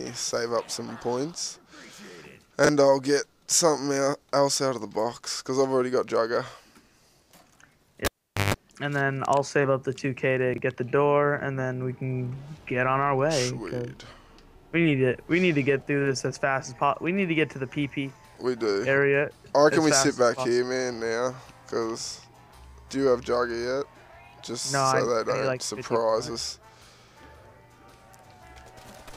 save up some points. And I'll get something else out of the box because I've already got Jugger. And then I'll save up the 2K to get the door, and then we can get on our way. Sweet. We need to we need to get through this as fast as possible. We need to get to the PP. We do area. Or can we sit back here, man? Now, because do you have Jogger yet? Just no, so I, they don't like surprise us.